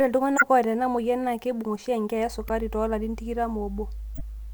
iltungsnsk oots ena moyian naa keibung oshi enkeeya esukari toolarin tikitam oobo